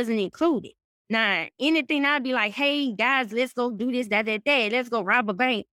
wasn't included. Now, anything I'd be like, hey guys, let's go do this, that, that, that, let's go rob a bank.